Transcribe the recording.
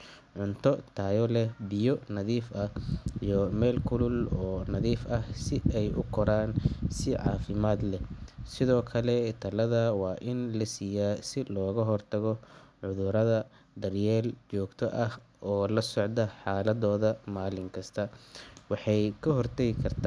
cunto tayo leh, biyo nadiif ah, iyo meel kulul oo nadiif ah si ay u koraan si caafimaad leh. Sidoo kale, tallaalada waa in la siiyaa si looga hortago cudurrada. Daryeel joogto ah oo la socda xaaladdooda maalin kasta waxay ka hortagi kartaa